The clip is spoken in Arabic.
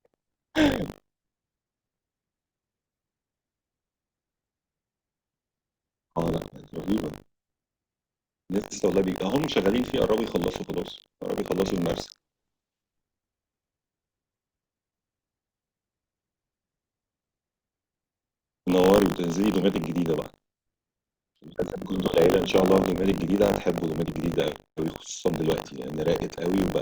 اه لا رهيبه لسه والله بي... هم شغالين فيه قربوا يخلصوا خلاص قربوا يخلصوا المرسى تنوري وتنزلي دومات الجديده بقى لازم كنتوا العيله ان شاء الله في دومات الجديده هتحبوا دومات الجديده قوي خصوصا دلوقتي لان راقت قوي وبقى